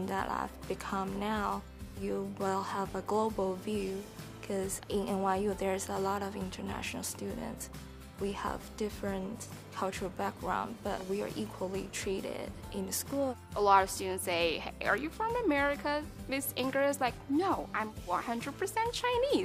that I've become now, you will have a global view because in NYU there's a lot of international students we have different cultural background, but we are equally treated in the school. A lot of students say, hey, are you from America, Miss Inger? is like, no, I'm 100% Chinese.